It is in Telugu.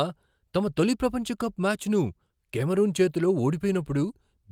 తమ తొలి ప్రపంచ కప్ మ్యాచ్ను కామెరూన్ చేతిలో ఓడిపోయినప్పుడు